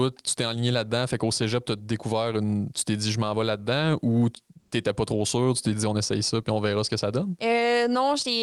tu t'es enligné là-dedans. Fait qu'au cégep, as découvert une. Tu t'es dit, je m'en vais là-dedans. Ou t'étais pas trop sûr, tu t'es dit on essaye ça puis on verra ce que ça donne? Euh, non,